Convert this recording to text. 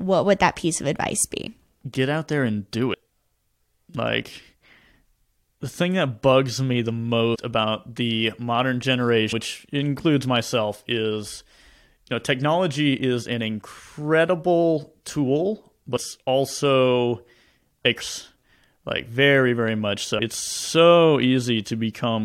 what would that piece of advice be? Get out there and do Like the thing that bugs me the most about the modern generation, which includes myself, is you know, technology is an incredible tool, but it's also a curse. Like, very, very much so. It's so easy to become